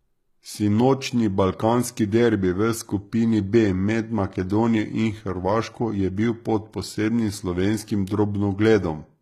Sinočnji balkanski derbi v skupini B med Makedonijo in Hrvaško je bil pod posebnim slovenskim drobnogledom.